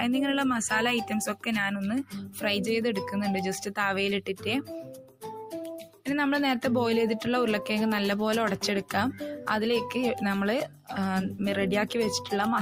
എന്നിങ്ങനെയുള്ള മസാല ഐറ്റംസൊക്കെ ഞാനൊന്ന് ഫ്രൈ ചെയ്തെടുക്കുന്നുണ്ട് ജസ്റ്റ് താവയിലിട്ടിട്ട് ഇനി നമ്മൾ നേരത്തെ ബോയിൽ ചെയ്തിട്ടുള്ള ഉരുളക്കിഴങ്ങ് നല്ലപോലെ ഉടച്ചെടുക്കാം അതിലേക്ക് നമ്മൾ റെഡിയാക്കി വെച്ചിട്ടുള്ള